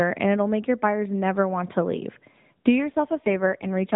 and it'll make your buyers never want to leave. Do yourself a favor and reach out